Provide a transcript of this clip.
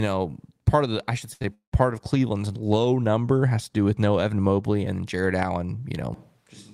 know, part of the I should say part of Cleveland's low number has to do with no Evan Mobley and Jarrett Allen, you know, just in foul trouble all